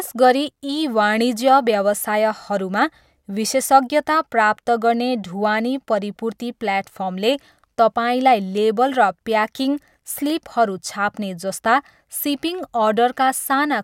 गरी ई वाणिज्य व्यवसायहरूमा विशेषज्ञता प्राप्त गर्ने ढुवानी परिपूर्ति प्लेटफर्मले तपाईँलाई लेबल र प्याकिङ स्लिपहरू छाप्ने जस्ता सिपिङ अर्डरका साना